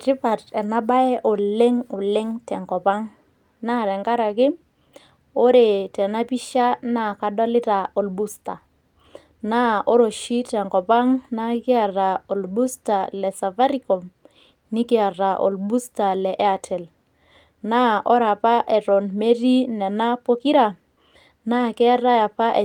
Enetipat enabae oleng'oleng' tenkop ang'. Na tenkaraki, ore tena pisha na kadolita orbusta. Na ore oshi tenkop ang' na kiata orbusta le Safaricom, nikiata orbusta le Airtel. Na ore apa eton metii nena pokira, na keetae apa